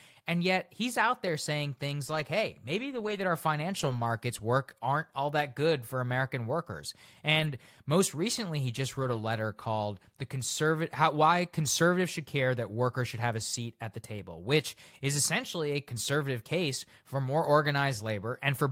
And yet he's out there saying things like, hey, maybe the way that our financial markets work aren't all that good for American workers. And most recently, he just wrote a letter called "The Conservative Why Conservatives Should Care That Workers Should Have a Seat at the Table," which is essentially a conservative case for more organized labor and for